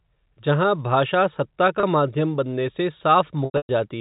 जहाँ भाषा सत्ता का, माध्यम बनने से साफ़ मुकर जाती